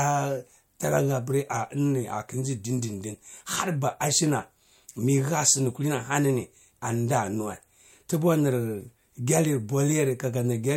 dara, dara hapri a ini a kzi din din din har ba shina miyi ha sini kulini ahani ni ada tabwa na gyalir bawl yare kaka nr gyali